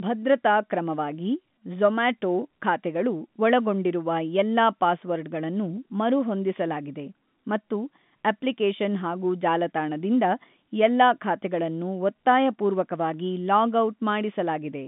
ಭದ್ರತಾ ಕ್ರಮವಾಗಿ, ಝೋಮಾಟೊ ಖಾತೆಗಳು ಒಳಗೊಂಡಿರುವ ಎಲ್ಲ ಪಾಸ್‌ವರ್ಡ್‌ಗಳನ್ನು ಮರುಹೊಂದಿಸಲಾಗಿದೆ ಮತ್ತು ಅಪ್ಲಿಕೇಶನ್ ಹಾಗೂ ಜಾಲತಾಣದಿಂದ ಎಲ್ಲಾ ಖಾತೆಗಳನ್ನು ಒತ್ತಾಯಪೂರ್ವಕವಾಗಿ ಲಾಗ್ ಔಟ್ ಮಾಡಿಸಲಾಗಿದೆ.